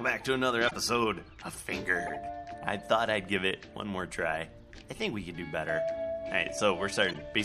back to another episode of Fingered. I thought I'd give it one more try. I think we could do better. Alright, so we're starting.